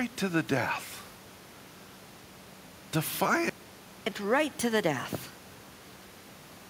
Right to the death defiant right to the death.